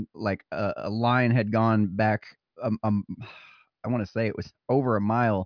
like a, a line had gone back. Um, um I want to say it was over a mile,